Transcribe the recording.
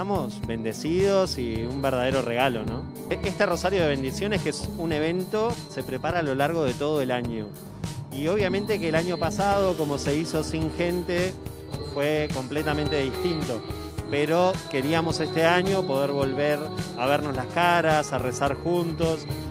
estamos bendecidos y un verdadero regalo, ¿no? Este Rosario de Bendiciones, que es un evento, se prepara a lo largo de todo el año. Y obviamente que el año pasado, como se hizo sin gente, fue completamente distinto pero queríamos este año poder volver a vernos las caras, a rezar juntos